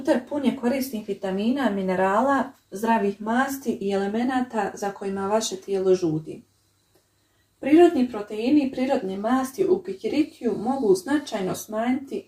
puter pun je korisnih vitamina, minerala, zdravih masti i elemenata za kojima vaše tijelo žudi. Prirodni proteini i prirodne masti u kikirikiju mogu značajno smanjiti